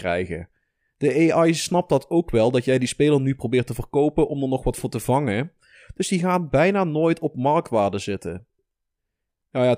krijgen. De AI snapt dat ook wel, dat jij die speler nu probeert te verkopen om er nog wat voor te vangen. Dus die gaan bijna nooit op marktwaarde zitten. Nou ja,